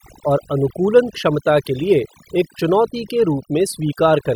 और अनुकूलन क्षमता के लिए एक चुनौती के रूप में स्वीकार